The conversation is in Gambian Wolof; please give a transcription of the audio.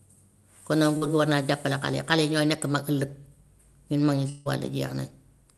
kon nag nguur gi war naa jàppale xale yi, xale yi ñooy nekk mag ëllëg, ñun moom wàll jeex na.